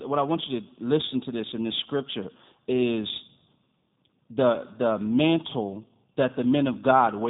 what I want you to listen to this in this scripture is the, the mantle that the men of God wear